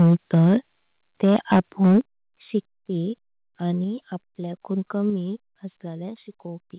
तर ते अपुण शिकपिय आणि आमच्या कुण। कमी असलयांक शिकवपिय।